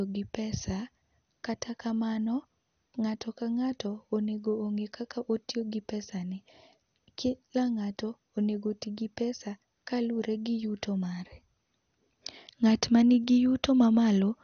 gi pesa. Kata kamano, ng'ato ka ng'ato onego ong'e kaka otiyo gi pesane. Ki ka ng'ato onego oti gi pesa kaluwore gi yuto mare. Ng'at mani gi yuto mamalo,